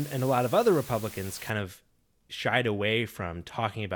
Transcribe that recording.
and a lot of other Republicans kind of shied away from talking about